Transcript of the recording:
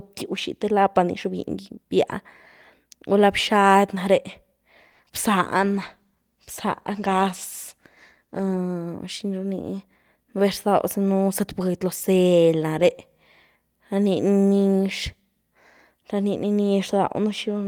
btiuxy, ta la’pani zhob giny bya, gula bxady nare, bzah na, bzah ngaz, zhiru nii, nu’ vez rdaw zanu zyt-bëdy lo zely nare’ rani nizh, ranini nizh rdawnu, xyru